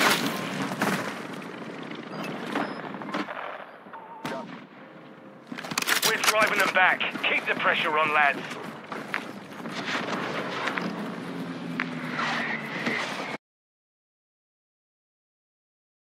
driving them back. Keep the pressure on, lads.